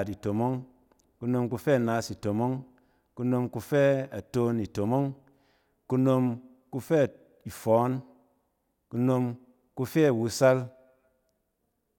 itomong, kunom kufɛ naas itomong, kunam kufɛ atom itomong, kunom kufɛ-t-ifↄↄn, kunom kufɛ wusal.